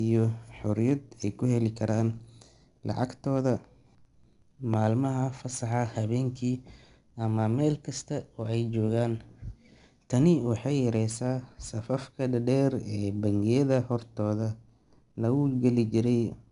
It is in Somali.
siiyo xuriyad ey kuheli karaan lacagtodha malmaha fasaha habeenki ama Mel kasta oo ey jogaan. Tani waxey yareesa safafka dadeer ee bangiyadha hortodha lagugali jirey.